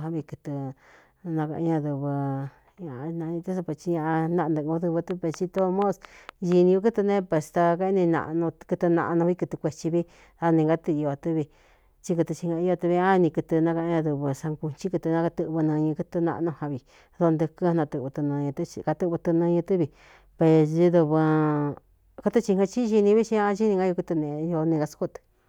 án vi kɨtɨ nakaꞌan ñadɨvɨ ñꞌanan té sapei ñaꞌ naꞌntɨk ó dɨvɨ tɨ́pesi tóomós ñīni ú kɨtɨ neé pe stakaéni kɨtɨ naꞌnu vi kɨtɨ kuēthi vi da ne kátɨ iō tɨ́ vi tsí kɨtɨ xi gān io tɨ vi áni kɨtɨ nakaꞌan ñadɨvɨ sankūchi kɨtɨ ntɨꞌvɨ nɨñɨ kɨtɨ naꞌnú já vi donte kɨn natɨꞌvɨ ɨ nñɨ katɨꞌvɨ tɨ nɨñɨ tɨ́ vi peɨ dvɨkatɨ xingachíi xi ni vi xí ñaꞌachíni gá ñu kɨtɨ neꞌe ño ne ka skó dɨ.